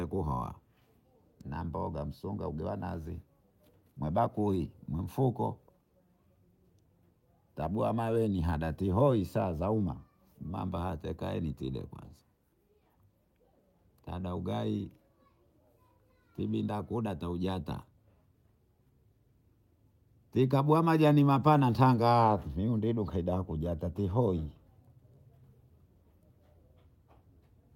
usekohoa na mboga msuga usekuwanazi mwabakuli mwamfuko tabuamawe ntabuamawetabatihoisa sazahuma mambahate sidekwanza tadaugai tidindakuwetandaujata tikabue majani mapana tanga miundindu kaidakujata ntihoi